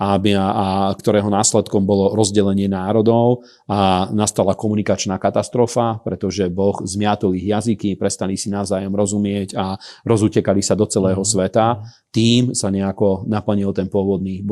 aby, a, ktorého následkom bolo rozdelenie národov a nastala komunikačná katastrofa, pretože Boh zmiatol ich jazyky, prestali si navzájom rozumieť a rozutekali sa do celého mhm. sveta tým sa nejako naplnil ten pôvodný